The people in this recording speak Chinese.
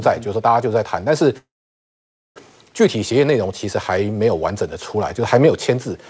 在，就是说大家就在谈，但是具体协议内容其实还没有完整的出来，就是还没有签字，